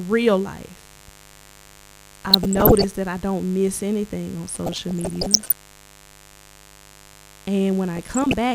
real life. I've noticed that I don't miss anything on social media. And when I come back,